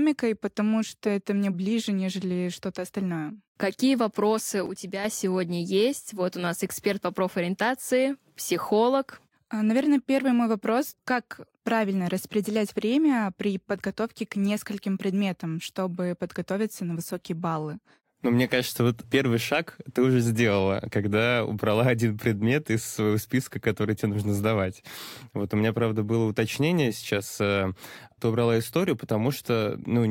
экономикой, потому что это мне ближе, нежели что-то остальное. Какие вопросы у тебя сегодня есть? Вот у нас эксперт по профориентации, психолог, а, наверное, первый мой вопрос, как правильно распределять время при подготовке к нескольким предметам, чтобы подготовиться на высокие баллы? Но ну, мне кажется, вот первый шаг ты уже сделала, когда убрала один предмет из своего списка, который тебе нужно сдавать. Вот у меня, правда, было уточнение сейчас. Э, ты убрала историю, потому что ну,